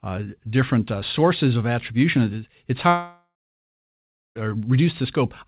uh, different uh, sources of attribution. It's, hard or reduce the scope.